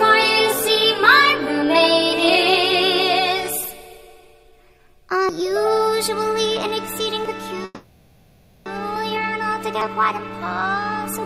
for you see my roommate is. Unusually quite impossible